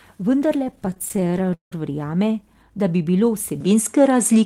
Vendarle pa Cerar verjame, da bi bilo vsebinske razlike z dovolj